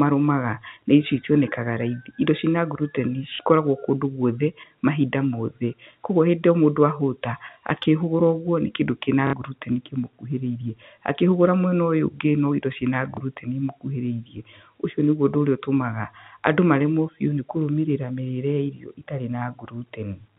akĩrũmarũmaga na icio itionekaga raithi. Indo ciina nguruteni cikoragwo kũndũ gwothe mahinda mothe. Koguo hĩndĩ o mũndũ ahũta, akĩhũgũra ũgwo nĩ kĩndũ kĩna nguruteni kĩmũkuhĩrĩirie, akĩhũgũra mwena ũyũ ũngĩ no indo cina nguruteni imũkuhĩrĩirie. Ũcio nĩgwo ũndũ ũrĩa ũtũmaga andũ maremwo biũ nĩ kũrũmĩrĩra mĩrĩre ya irio itarĩ na nguruteni.